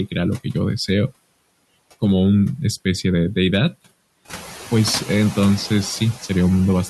crea lo que yo deseo, como una especie de deidad. Pues entonces sí, sería un mundo